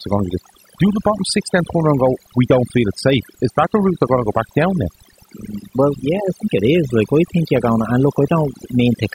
they're going to do this. Do the bottom six then turn around and go, we don't feel it's safe. Is that the route they're going to go back down now? Mm. Well, yeah, I think it is. Like, I think you're going to, and look, I don't mean to